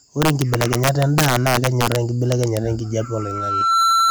ore enkibelekenyat endaa naa kenyoraa enkibelekenyata enkijape oloingangi